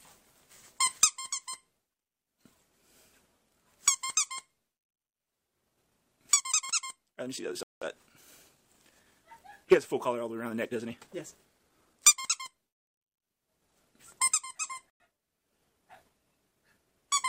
Right, let me see the other side. He has a full collar all the way around the neck, doesn't he? Yes.